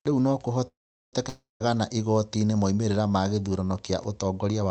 Rĩu no kũhoteke igooti-inĩ moimĩrĩra ma gĩthurano kĩa ũtongoria